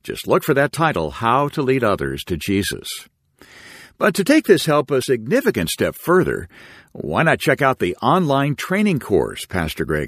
Just look for that title, How to Lead Others to Jesus. But to take this help a significant step further, why not check out the online training course Pastor Greg